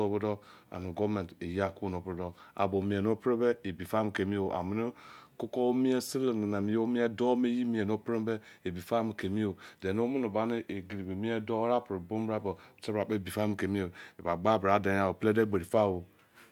bo do goverment eya lo le pre do a bo mien ne pre be ebi fa ke emi omene koko mien sele me ne mien do me ye mien ne pre be ebi fa ke emi then omene gba mi a kin be mien dougha o prebu bra bo ane ke emi gba miral denghan o pele de egberi fa o